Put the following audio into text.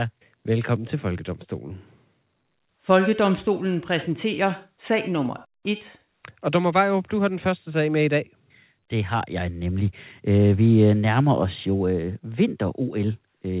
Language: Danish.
Velkommen til Folkedomstolen. Folkedomstolen præsenterer sag nummer 1. Og dommer Vejrup, du har den første sag med i dag. Det har jeg nemlig. Øh, vi øh, nærmer os jo øh, vinter-OL øh,